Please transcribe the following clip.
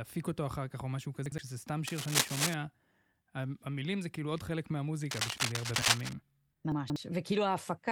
להפיק אותו אחר כך, או משהו כזה, כשזה סתם שיר שאני שומע, המילים זה כאילו עוד חלק מהמוזיקה בשבילי הרבה פעמים. ממש, וכאילו ההפקה,